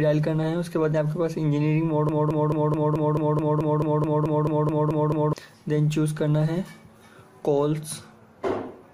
dial करना है उसके बाद में आपके पास इंजीनियरिंग मोड देन चूज़ करना है कॉल्स